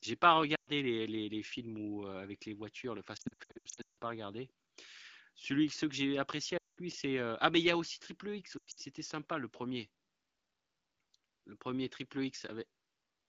J'ai pas regardé les les les films où, heu, avec les voitures, le Fast and Furious, ça j'ai pas regardé. Celui ceux que j'ai apprécié lui, c'est, heu ah mais il y a aussi Triple X aussi, c'était sympa le premier. Le premier er Triple X ave